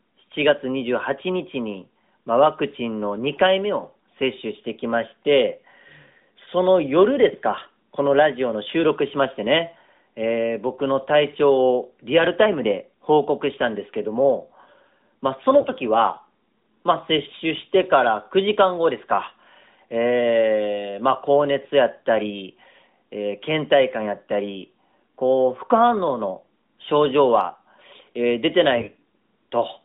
?7 月28日に、まあ、ワクチンの2回目を接種してきまして、その夜ですかこのラジオの収録しましてね、えー、僕の体調をリアルタイムで報告したんですけども、まあ、その時は、まあ、接種してから9時間後ですか。えー、まあ、高熱やったり、えー、倦怠感やったり、こう、副反応の症状は、えー、出てないと。